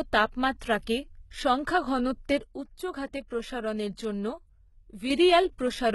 তাপমাত্রাকে সংখ্যাঘনত্বের উচ্চঘাতে প্রসারণের জন্য ভিরিয়াল প্রসারণ